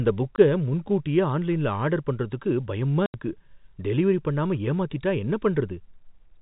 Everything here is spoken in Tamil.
அந்த புக்க முன்னக்கூட்டியே ஆன்லைன்ல ஆர்டர் பண்றதுக்கு பயமா இருக்கு, டெலிவரி பண்ணாம ஏமாத்திட்டா என்ன பண்றது?